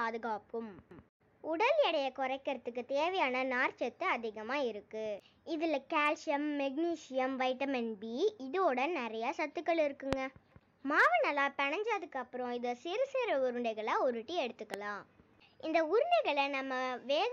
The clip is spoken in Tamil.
பாதுகாக்கும் உடல் எடையை குறைக்கிறதுக்கு தேவையான நார்ச்சத்து அதிகமாக இருக்குது இதில் கால்சியம் மெக்னீஷியம் வைட்டமின் பி இதோட நிறையா சத்துக்கள் இருக்குங்க மாவு நல்லா பிணைஞ்சதுக்கப்புறம் இதை சிறு சிறு உருண்டைகளாக உருட்டி எடுத்துக்கலாம் இந்த உருண்டைகளை நம்ம வேக